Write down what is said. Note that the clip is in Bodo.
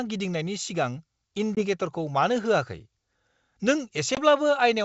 गिदिंनायनि सिगां इंडिकेटरखौ मानो होआखै? नों एसेब्लाबो आयनायाव